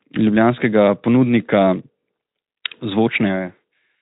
ljubljanskega ponudnika zvočne